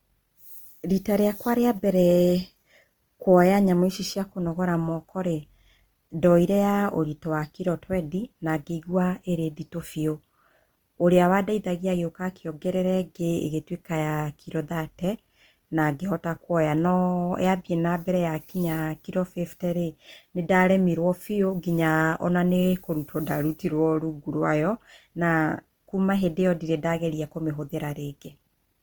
Riita rĩakwa rĩa mbere kũoya nyamũ ici cia kũnogora moko rĩ, ndoire ya ũritũ wa kiro twendi, na ngĩigwa ĩrĩ nditũ biũ. Ũrĩa wa ndeithagia agĩũka akĩongerera ĩngĩ ĩgĩtuĩka ya kiro thate, na ngĩhota kuoya. No yathiĩ na mbere ya kinya kiro fĩfte rĩ, nĩ ndaremirwo biũ, nginya ona nĩ kũrutwo ndarutirwo rungu rwa yo, na kuma hĩndĩ ĩyo ndirĩ ndageria kũmĩhũthĩra rĩngĩ.